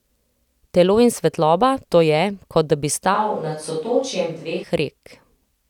Telo in svetloba, to je, kot da bi stal nad sotočjem dveh rek.